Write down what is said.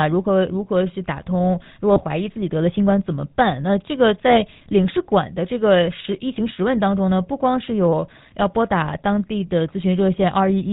如何如何去打通？如果怀疑自己得了新冠怎么办？那这个在领事馆的这个实疫情实问当中呢，不光是有要拨打当地的咨询热线二一一，